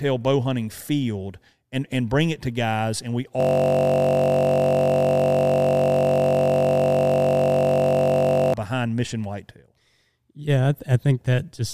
bow hunting field and, and bring it to guys and we all behind Mission Whitetail. Yeah, I, th- I think that just